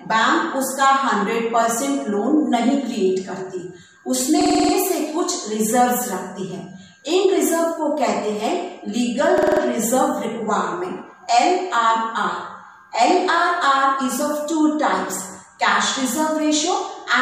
bank उसका hundred percent loan नहीं create करती उसमें से कुछ रिजर्व्स रखती है इन रिजर्व को कहते हैं legal reserve requirement L R R LRR is of two types, cash reserve ratio